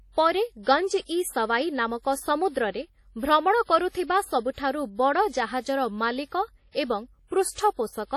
ପରେ 'ଗଞ୍ଜ-ଇ-ସୱାଇ' ନାମକ ସମୁଦ୍ରରେ ଭ୍ରମଣ କରୁଥିବା ସବୁଠାରୁ ବଡ଼ ଜାହାଜର ମାଲିକ ଏବଂ ପୃଷ୍ଠପୋଷକ